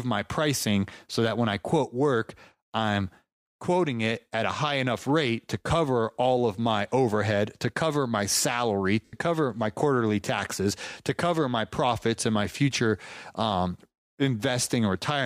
my pricing so that when I quote work, I'm quoting it at a high enough rate to cover all of my overhead, to cover my salary, to cover my quarterly taxes, to cover my profits and my future um, investing or retirement